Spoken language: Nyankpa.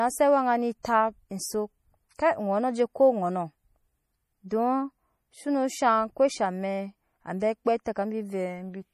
se awɛ ŋani tap esok